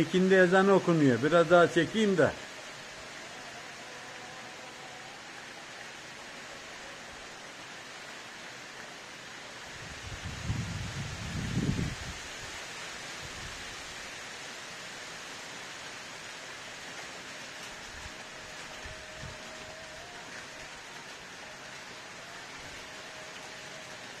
ikindi ezan okunuyor. Biraz daha çekeyim de.